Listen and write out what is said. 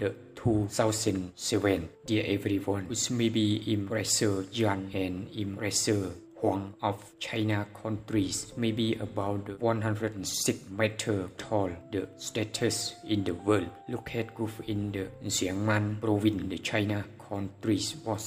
the 2007. Dear everyone, which may be Emperor Yan and Emperor Huang of China countries Maybe about 106 meter tall, the status in the world. Located in the Xiangman province, the China Country was